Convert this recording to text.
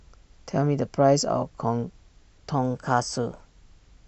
tell me the price of kong Tonkatsu